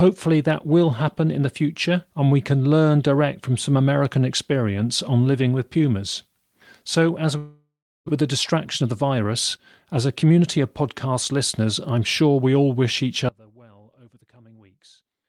Hopefully, that will happen in the future, and we can learn direct from some American experience on living with pumas. So, as with the distraction of the virus, as a community of podcast listeners, I'm sure we all wish each